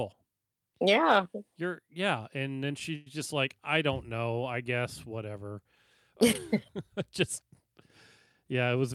Yeah. You're yeah, and then she's just like, I don't know. I guess whatever. just yeah, it was